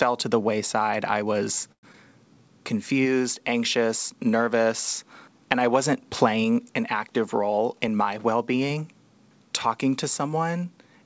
fell to the wayside. I was confused, anxious, nervous, and I wasn't playing an active role in my well being. Talking to someone